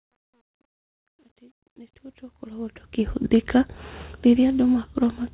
tũtũ, atĩ nĩtuo tũkoragwo tũkĩhũthĩka, rĩrĩa andũ makorwo